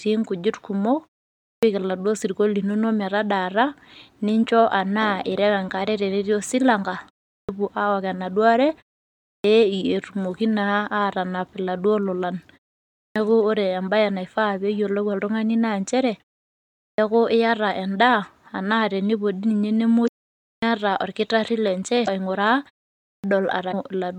nkujit kumok nipik iladuo sirkon linonok metadaata nincho anaa ireu enkare tenetii osilanka peepuo awok enaduo are pee etumoki naa aatanapa laduo lolan. Neaku ore embaye naidaa peeyiolou oltung'ani naa nchere peeyaku iata endaa anaa tenepuo dii ninye nemuoyu niata olkitarri lenche aing'uraa nedol ataremo laduo